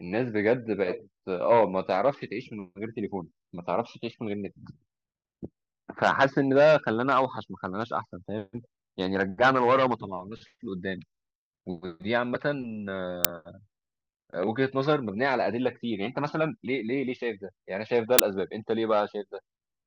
الناس بجد بقت آه ما تعرفش تعيش من غير تليفون ما تعرفش تعيش من غير فحاسس ان ده خلانا اوحش ما خلاناش احسن فاهم يعني رجعنا لورا وما طلعناش لقدام ودي عامه آه، وجهه نظر مبنيه على ادله كتير يعني انت مثلا ليه ليه ليه شايف ده يعني انا شايف ده الاسباب انت ليه بقى شايف ده